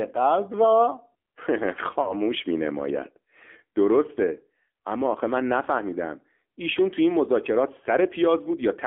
قلب را خاموش می نماید درسته اما آخه من نفهمیدم ایشون تو این مذاکرات سر پیاز بود یا